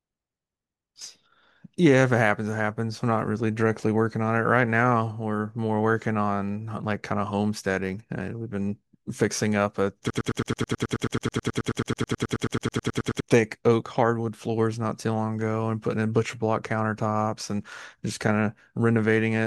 Yeah, if it happens, it happens. I'm not really directly working on it right now. We're more working on like kind of homesteading. Uh, we've been fixing up a three thick oak hardwood floors not too long ago and putting in butcher block countertops and just kind of renovating it.